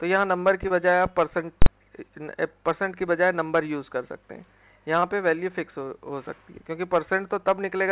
तो यहाँ नंबर की बजाय आप परसेंट परसेंट की बजाय नंबर यूज़ कर सकते हैं यहाँ पे वैल्यू फिक्स हो, हो सकती है क्योंकि परसेंट तो तब निकलेगा